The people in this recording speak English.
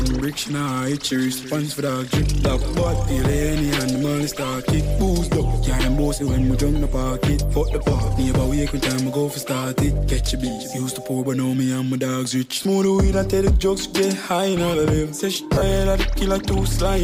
rich, now, nah, it, she responds for that drip. That body, any animal start it. Booze, dog, yeah, them bossy when we jump the pocket fuck the party. About waking time, I go for start it. Catch a beat. Used to poor but now me and my dogs rich. Smooth the weed and tell the jokes, get high in all of them. Say she tired of the killer, too slime